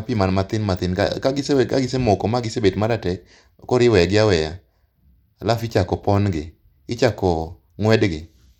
pi mana mathin mathin. Kagisewe kagisemoko ma gisebet maratek to koriwegi aweya. Halafu ichako pon gi, ichako ng'wed gi.